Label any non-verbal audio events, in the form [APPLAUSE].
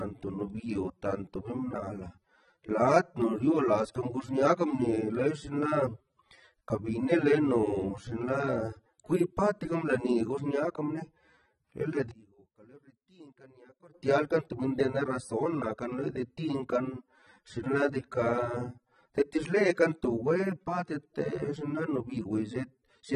tanto lo vio tanto nu nala nat no liolas kunguxniaka li lex lia kabino leno le xinla kut pat lena nu nele ruga elene tinka nia kwarti [UNINTELLIGIBLE] razona del tinkan nadika de tix lekan watux len padetex xna lo vi llet